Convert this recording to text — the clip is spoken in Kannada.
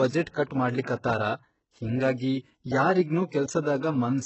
ಬಜೆಟ್ ಕಟ್ ಮಾಡ್ಲಿಕತ್ತಾರ ಹಿಂಗಾಗಿ ಯಾರಿಗ್ನೂ ಕೆಲ್ಸದಾಗ ಮನ್ಸೇ